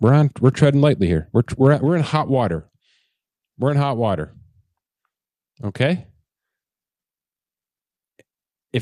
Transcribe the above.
we're on we're treading lightly here. We're we're we're in hot water. We're in hot water. Okay. If